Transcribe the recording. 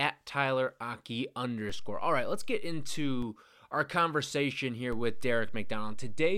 at Tyler Aki underscore. All right, let's get into our conversation here with Derek McDonald. Today's